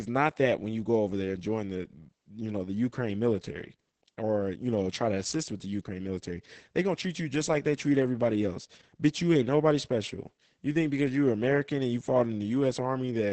not that when you go over there and join the, you know, the Ukraine military or you know try to assist with the Ukraine military. They gonna treat you just like they treat everybody else. Bitch, you ain't nobody special. You think because you were American and you fought in the U.S. Army that